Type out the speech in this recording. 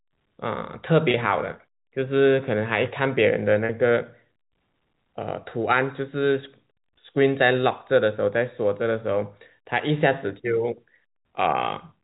啊、特别好的。就是可能还看别人的那个呃图案，就是 sc- r e e n 在 lock 着的时候，在锁着的时候，它一下子就啊、